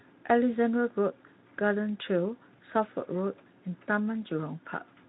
Alexandra Road Garden Trail Suffolk Road and Taman Jurong Park